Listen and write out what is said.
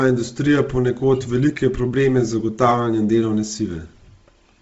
industrija ponekod velike probleme z zagotavljanjem delovne sile.